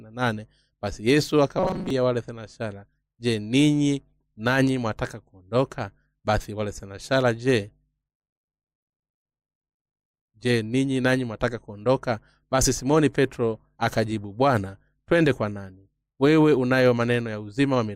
nane basi yesu akawaambia wale thenashara je ninyi nanyi mwataka kuondoka basi wale thenashara je je ninyi nanyi mwataka kuondoka basi simoni petro akajibu bwana twende kwa nani wewe unayo maneno ya uzima wa